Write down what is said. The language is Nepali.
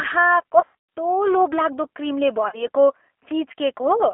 आहा, कस्तो लोभलाग्दो क्रिमले भरिएको चिजकेक हो!